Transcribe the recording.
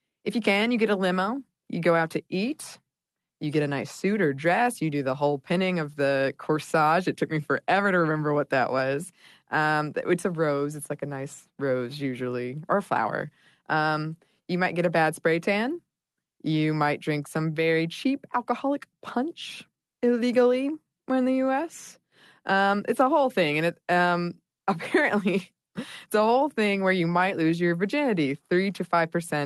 if you can, you get a limo. You go out to eat. You get a nice suit or dress. You do the whole pinning of the corsage. It took me forever to remember what that was. Um, it's a rose. It's like a nice rose usually, or a flower. Um, you might get a bad spray tan. You might drink some very cheap alcoholic punch illegally in the U.S. Um, it's a whole thing, and it um, apparently it's a whole thing where you might lose your virginity. Three to five percent